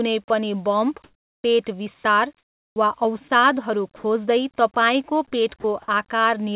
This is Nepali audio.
कुनै पनि बम्प, पेट विस्तार, वा अवसादहरू खोज्दै तपाईँको पेटको आकार